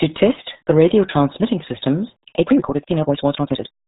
To test the radio transmitting systems, a pre-recorded female voice was transmitted.